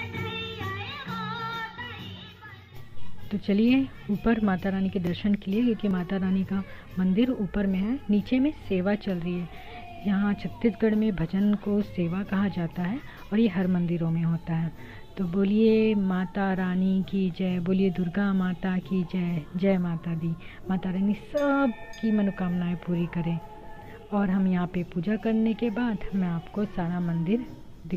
तो चलिए ऊपर माता रानी के दर्शन के लिए क्योंकि माता रानी का मंदिर ऊपर में है नीचे में सेवा चल रही है यहाँ छत्तीसगढ़ में भजन को सेवा कहा जाता है और ये हर मंदिरों में होता है तो बोलिए माता रानी की जय बोलिए दुर्गा माता की जय जय माता दी माता रानी सब की मनोकामनाएं पूरी करें और हम यहाँ पे पूजा करने के बाद मैं आपको सारा मंदिर